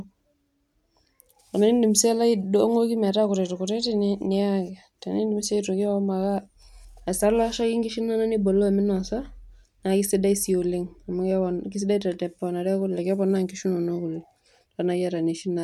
indim sii nai aidongoki metaa kutitikkutitik niyaki, indim si ake ashomo aisalashaki nkishu inonok niboloo meinosa naisidai naa oleng amu kesidai tee keponaa nkishu inonok oleng tanaa iyata nkishu